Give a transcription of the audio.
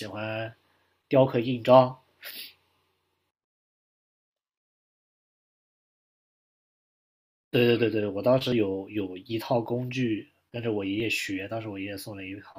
欢雕刻印章。对对对对，我当时有有一套工具跟着我爷爷学，当时我爷爷送了一套，